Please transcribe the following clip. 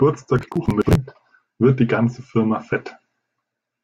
Geburtstag Kuchen mitbringt, wird die ganze Firma fett.